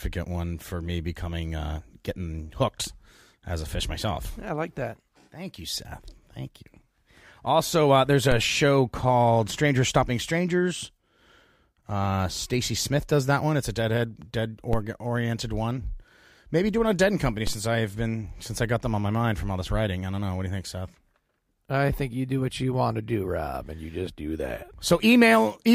one for me becoming uh, getting hooked as a fish myself. Yeah, I like that. Thank you, Seth. Thank you. Also, uh, there's a show called Strangers Stopping Strangers. Uh, Stacy Smith does that one. It's a deadhead dead org- oriented one. Maybe doing a Dead and Company since I've been since I got them on my mind from all this writing. I don't know. What do you think, Seth? I think you do what you want to do, Rob, and you just do that. So email